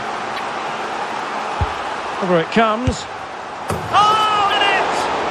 over it comes. Oh, done it!